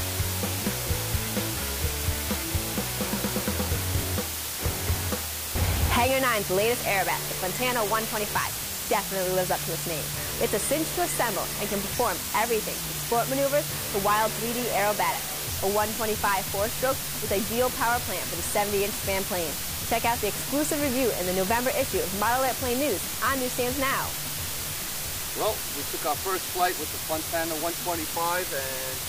Hangar 9's latest aerobat, the Funtana 125, definitely lives up to its name. It's a cinch to assemble and can perform everything from sport maneuvers to wild 3D aerobatics. A 125 four-stroke is ideal power plant for the 70-inch span plane, Check out the exclusive review in the November issue of Model Airplane News on newsstands now. Well, we took our first flight with the Funtana 125, and to